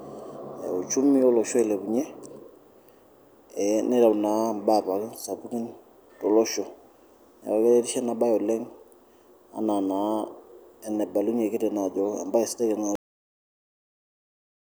euchumi elosho ailepunye neyau naa imbaa pookin sapuki to losho neaku eretisho ena baye oleng ena naa eneibalunyeki tene ajoo embaye sidai naa